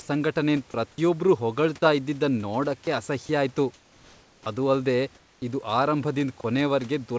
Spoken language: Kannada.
ಸಂಘಟನೆನ್ ಪ್ರತಿಯೊಬ್ರೂ ಹೊಗಳ್ತಾ ಇದ್ದಿದನ್ ನೋಡಕ್ಕೆ ಅಸಹ್ಯ ಆಯ್ತು, ಅದು ಅಲ್ದೆ ಇದು ಆರಂಭದಿಂದ್ ಕೊನೆವರ್ಗೆ